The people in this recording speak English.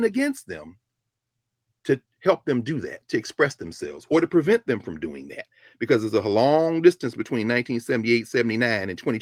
against them help them do that, to express themselves, or to prevent them from doing that. Because there's a long distance between 1978, 79, and